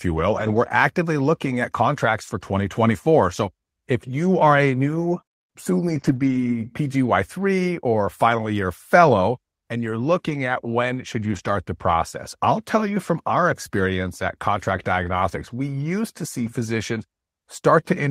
you will, and we're actively looking at contracts for 2024. So if you are a new, soon to be PGY3 or final year fellow, and you're looking at when should you start the process. I'll tell you from our experience at Contract Diagnostics, we used to see physicians start to